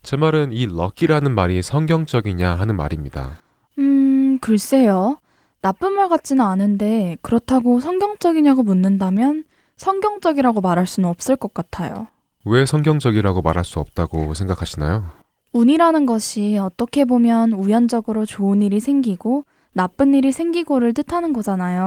제 말은 이 럭키라는 말이 성경적이냐 하는 말입니다. 음, 글쎄요. 나쁜 말 같지는 않은데 그렇다고 성경적이냐고 묻는다면 성경적이라고 말할 수는 없을 것 같아요. 왜 성경적이라고 말할 수 없다고 생각하시나요? 운이라는 것이 어떻게 보면 우연적으로 좋은 일이 생기고 나쁜 일이 생기고를 뜻하는 거잖아요.